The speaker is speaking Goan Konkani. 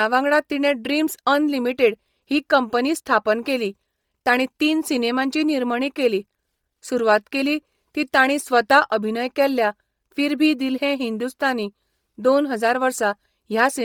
वांगडा तिणें ड्रीम्झ अनलिमिटेड ही कंपनी स्थापन केली, तांणी तीन सिनेमांची निर्मणी केली, सुरवात केली ती तांणी स्वता अभिनय केल्ल्या फिर भी दिल है हिंदुस्तानी, दोन हजार वर्सा ह्या